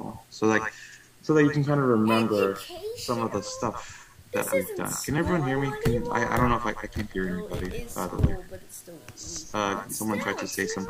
So like, so that you can kind of remember some of the stuff that this we've done. Can everyone hear me? Can, I, I don't know if I, I can't hear anybody, by the way. Uh, someone tried to say something,